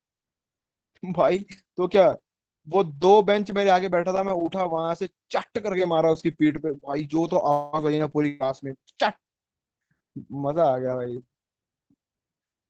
भाई तो क्या वो दो बेंच मेरे आगे बैठा था मैं उठा वहां से चट करके मारा उसकी पीठ पे भाई जो तो आवाज आई ना पूरी क्लास में चट मजा आ गया भाई